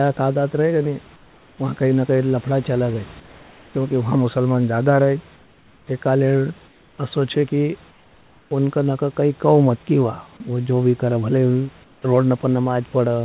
हैं। और वहाँ का लोग सब काला अभूस थे। मुसलमान कसा देखो तुमें एकडम काले अभूस। और खाना नहीं मिलते हैं। और रुटी, पानी मां